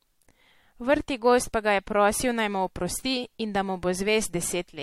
Vrtigozd pa ga je prosil, naj mu oprosti in da mu bo zvest deset